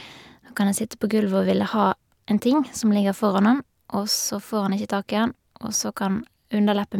Nå kan han sitte på gulvet og ville ha en ting som ligger foran han, og så får han ikke tak i han, og så kan underleppen